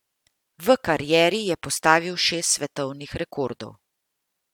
V karieri je postavil šest svetovnih rekordov.